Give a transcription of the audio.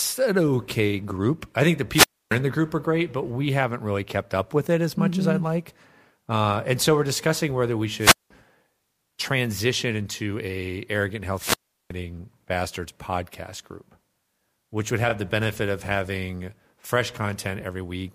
an okay group. I think the people in the group are great, but we haven't really kept up with it as much mm-hmm. as I'd mm-hmm. like. Uh, and so we're discussing whether we should transition into a arrogant marketing bastards podcast group, which would have the benefit of having fresh content every week